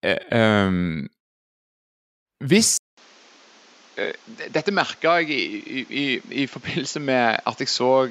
eh, um, Hvis eh, Dette merka jeg i, i, i, forbindelse med at jeg så